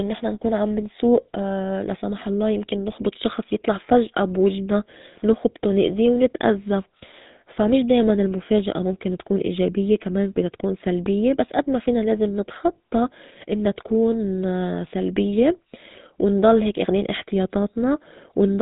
نحن نكون عم نسوئ لا سمح الله يمكن نخبُط شخص يطلع فجأة بوجنا نخبطو نأزي ونتأزّى، فا مش دايماً المُفاجأة مُمكن تكون إيجابيّة كمان بدّا تكون سلبيّة بس أد ما فينا لازم نتخطّى إنّا تكون سلبيّة ونضل هيك آخدين إحتياطاتنا